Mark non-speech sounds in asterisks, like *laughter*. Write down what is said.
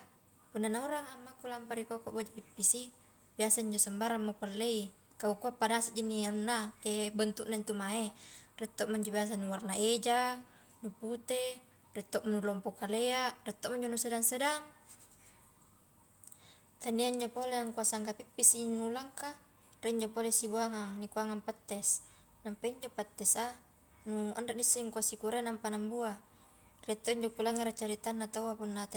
punna nauranga ammakku lampa ri koko abboja pippisi, biasanjo sembarangmo ku allei ka kukua padasi ji inni anunna *hesitation* bentukna ntu mae, rie tomo njo biasa anu warna eja, nu pute, rie to nu lompo kalea rie to mo njo nu sedang-sedang, tania injo pole angkua sangka pippisi nu langka rie njo pole sibuangang nikuanga pattes, nampa injo pattes a nu anre nissengi ngkua sikurae nampa na mbuah, rie to njo kulangere caritanna tawwa punna